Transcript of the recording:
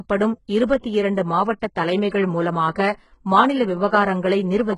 இருபத்தி இரண்டு மாவட்டத் தலைமைகள் மூலமாக மாநில விவகாரங்களை